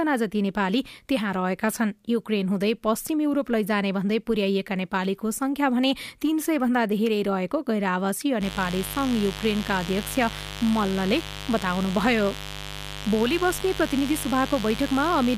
जति नेपाली त्यहाँ रहेका छन् युक्रेन हुँदै पश्चिम युरोप लैजाने भन्दै पुर्याइएका नेपालीको संख्या भने तीन भन्दा धेरै रहेको भएको गैर आवासीय नेपाली सङ्घ युक्रेनका अध्यक्ष मल्लले बताउनुभयो भोलि बस्ने प्रतिनिधि सभाको बैठकमा अमेरिकी